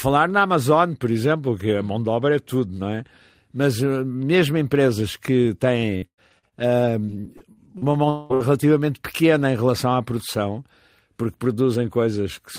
falar na Amazon por exemplo que a mão de obra é tudo não é mas eh, mesmo empresas que têm uh, uma mão obra relativamente pequena em relação à produção, porque produzem coisas que